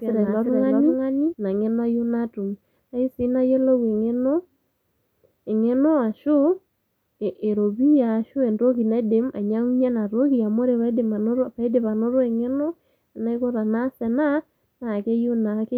enaasita ilo tungani ,ina engeno ayieu natum. Kayieu siinayiolou engeno ashu eropiyia ashuaa entoki naidim enatoki amu ore paidip anoto engeno enaiko tenaas ena naa keyieu naa